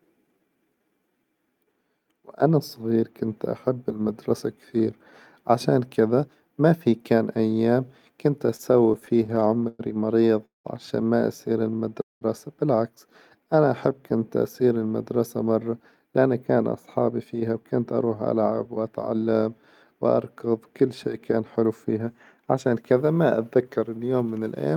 وأنا صغير كنت أحب المدرسة كثير، عشان كذا ما في كان أيام كنت أسوي فيها عمري مريظ عشان ما أسير المدرسة، بالعكس أنا أحب كنت أسير المدرسة مرة، لأنه كان أصحابي فيها و كنت أروح ألعاب وأتعلم وأركظ كل شي كان حلو فيها عشان كذا ما أذكر يوم من الأيام